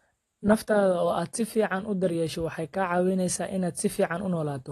Naftaada oo aad si fiican u daryeesho waxay kaa caawinaysaa inaad si fiican u noolaato.